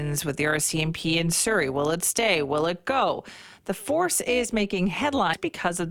with the RCMP in Surrey. Will it stay? Will it go? The force is making headlines, because of